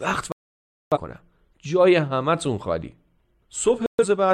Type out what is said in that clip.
وقت نمیکنم جای همتون خالی صبح روز بعد